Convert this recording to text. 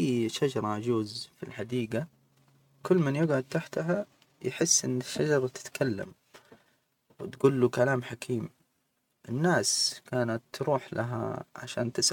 في شجرة عجوز في الحديجة، كل من يجعد تحتها يحس إن الشجرة تتكلم، وتجوله كلام حكيم، الناس كانت تروح لها عشان